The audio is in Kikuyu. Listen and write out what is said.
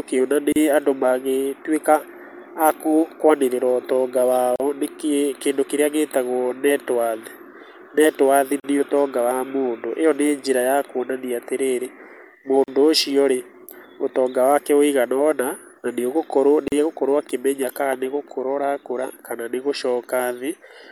tũkiona nĩ andũ magĩtuĩka a kwanĩrĩra ũtonga wao, nĩ kĩndũ kĩrĩa gĩtagwo net worth. Net worth nĩ ũtonga wa mũndũ, ĩyo nĩ njĩra ya kuonania atĩrĩrĩ, mũndũ ũcio rĩ, ũtonga wake ũigana ũna, na nĩ ũgũkorwo, nĩ egũkorwo akĩmenya kana nĩ gũkũra ũrakũra, kana nĩ gũcoka thĩ.